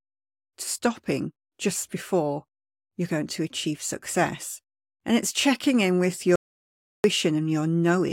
stopping just before you're going to achieve success. And it's checking in with your intuition and your knowing